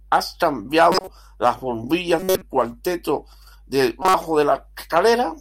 ¿has cambiado las bombillas del cuarteto de debajo de la escalera?